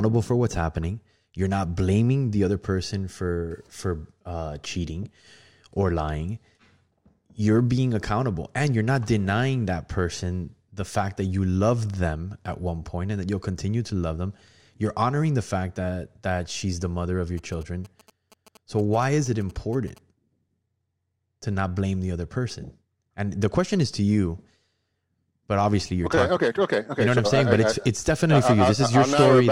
for what's happening. You're not blaming the other person for for uh, cheating or lying. You're being accountable, and you're not denying that person the fact that you loved them at one point and that you'll continue to love them. You're honoring the fact that that she's the mother of your children so why is it important to not blame the other person? And the question is to you, but obviously you're okay, talking, okay, okay, okay. You know so what I'm saying? I, but it's it's definitely I, for you. This is your story.